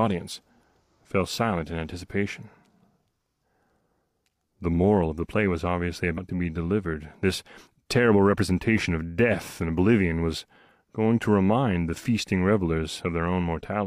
audience fell silent in anticipation. The moral of the play was obviously about to be delivered. This terrible representation of death and oblivion was going to remind the feasting revelers of their own mortality.